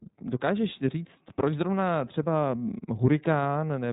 dokážeš říct, proč zrovna třeba Hurikán,